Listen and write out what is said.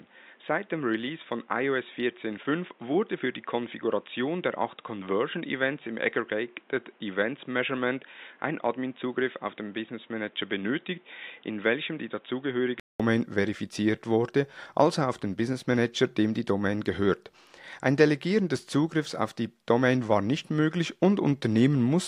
Seit dem Release von iOS 14.5 wurde für die Konfiguration der acht Conversion Events im Aggregated Events Measurement ein Admin-Zugriff auf den Business Manager benötigt, in welchem die dazugehörige Domain verifiziert wurde, also auf den Business Manager, dem die Domain gehört. Ein Delegieren des Zugriffs auf die Domain war nicht möglich und Unternehmen mussten